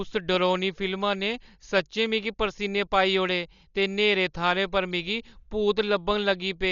उस डरौनी फिल्मा ने सच्चैं मिगी परसीने पाई ओड़े ते न्हेरे थाह्‌रें पर मिगी भूत लब्भन लगी पे।